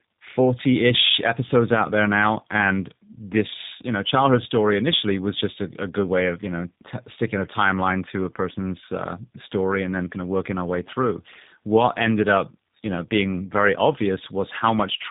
ish episodes out there now, and this you know childhood story initially was just a, a good way of you know t- sticking a timeline to a person's uh, story and then kind of working our way through what ended up you know being very obvious was how much